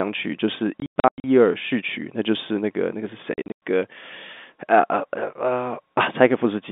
响曲，就是一八一二序曲，那就是那个那个是谁？那个呃呃呃啊柴可夫斯基，